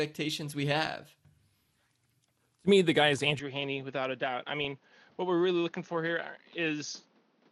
expectations we have? To me, the guy is Andrew Heaney, without a doubt. I mean, what we're really looking for here is